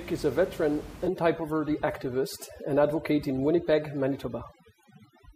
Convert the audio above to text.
is a veteran anti-poverty activist and advocate in Winnipeg, Manitoba.